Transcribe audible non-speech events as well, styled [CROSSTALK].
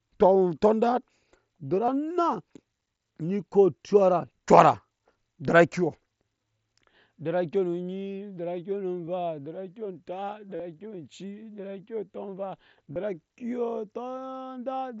[HESITATION] tondat deri anna nu kop kyora kyora deri akyo deri a kyɔ nu ntat deri akyɔ nu oci deri a kyɔ tomva deri a kyɔ tɔndat